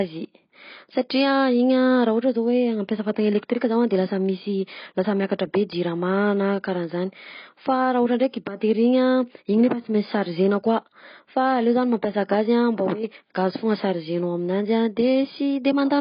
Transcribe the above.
satria igny a raha ohatra zao hoe agnampiasa fatagna elektrika zaho a de lasa misy lasa miakatra be jirama na karahan'zany; fa raha ohatra ndraka i batery igny a, igny nefa sy mainsy chargena koa, fa aleo zany mampiasa gazy a mba hoe gazy foagna chargenao aminanjy a de sy de mandany